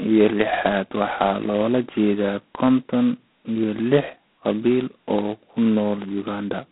iyo lixad waxa loola jeedaa konton iyo lix qabiil oo ku nool Uganda.